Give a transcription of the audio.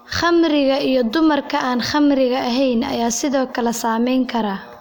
Khamriga iyo dumarka aan khamriga ahayn ayaa sidoo kale saameyn kara.